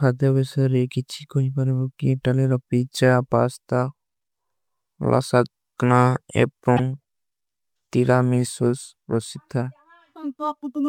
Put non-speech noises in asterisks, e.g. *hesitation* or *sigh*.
ଖାଦେ ଵେସରେ କିଛୀ କୁଣି ପରେବୋ କି ଏଟାଲେରୋ। ପୀଚା ପାସ୍ତା ଲସାଗନା *hesitation* ଏପନୋଂ ତୀରା। ମିଲ୍ସୋସ ପ୍ରସିଥା